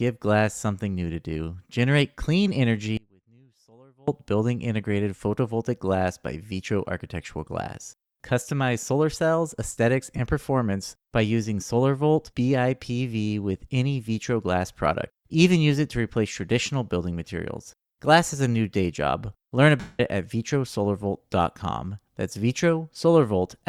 give glass something new to do. Generate clean energy building integrated photovoltaic glass by Vitro Architectural Glass. Customize solar cells, aesthetics, and performance by using SolarVolt BIPV with any Vitro glass product. Even use it to replace traditional building materials. Glass is a new day job. Learn about it at vitrosolarvolt.com. That's vitrosolarvolt